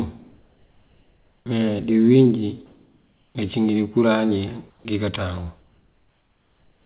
mee dí bíwínjí ací ngí bënkuráar njí dí kanţáam: